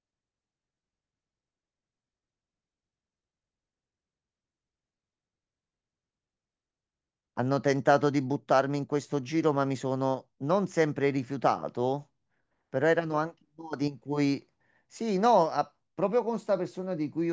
Hanno tentato di buttarmi in questo giro, ma mi sono non sempre rifiutato, però erano anche modi in cui... Sì, no, a- proprio con sta persona di cui